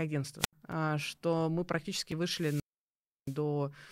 агентство, а, что мы практически вышли до,